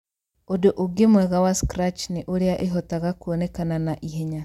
Ũndũ ũngĩ mwega wa Scratch nĩ ũrĩa ĩhotaga kũonekana na na ihenya.